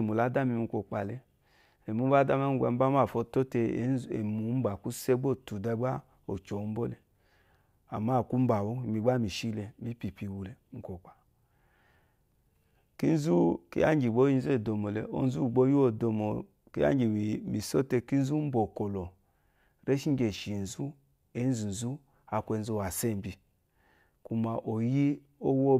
mbula ádá mi, mu kwɔ̀kpà le, èmwù úmbà ádá mi á gbɛ mbá, mbâfo o tó te èmwù, úmbá kwúsé gbá o tù dɛɛ gbá ò kyò wu mbó le, àmá a kwu úmbàwu, imi gbá mì shí le. Kínzú, kyiya íŋgyì gbà o yí nzú e dòmò le, onzu úwù gba o yí wu ó dòmò, kyiya íŋgyì mì só te, kínzú mbà òkòlò, réahí íŋgyì èshì nzú, ěnzù nzú, a kwu enzu wàsèmbyi. Kwuma